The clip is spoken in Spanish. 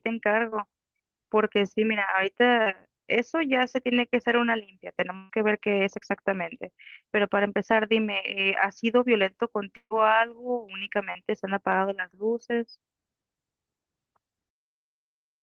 te encargo. Porque sí, mira, ahorita eso ya se tiene que hacer una limpia. Tenemos que ver qué es exactamente. Pero para empezar, dime, eh, ¿ha sido violento contigo algo? ¿Únicamente se han apagado las luces?